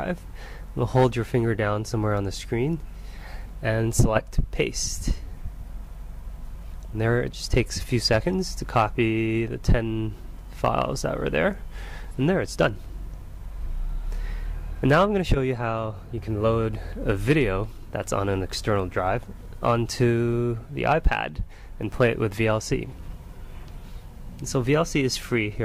drive. We'll hold your finger down somewhere on the screen and select paste. And there it just takes a few seconds to copy the 10 files that were there. And there it's done. And now I'm going to show you how you can load a video that's on an external drive onto the iPad and play it with VLC. So VLC is free here